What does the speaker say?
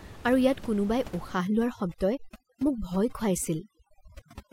আৰু ইয়াত কোনোবাই উশাহ লোৱাৰ শব্দই মোক ভয় খুৱাইছিল।